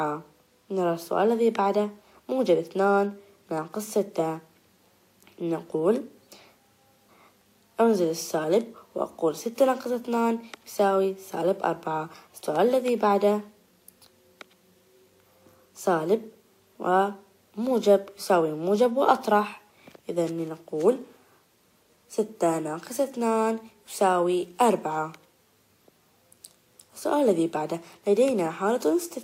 نرى السؤال الذي بعده موجب اثنان ناقص ستة نقول أنزل السالب وأقول ستة ناقص اثنان يساوي سالب أربعة السؤال الذي بعده سالب وموجب يساوي موجب وأطرح إذا لنقول ستة ناقص اثنان يساوي أربعة السؤال الذي بعده لدينا حالة